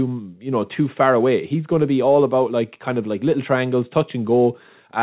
too you know too far away he's going to be all about like kind of like little triangles touch and go